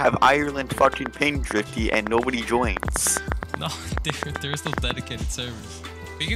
have Ireland fucking ping drifty and nobody joins. No, they There's no dedicated servers. We can